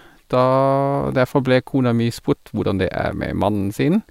da Derfor ble kona mi spurt hvordan det er med mannen sin.